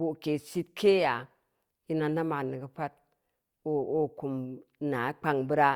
gboke sitkeya ina n na ma’ neu geu pad o kum naa kpang bira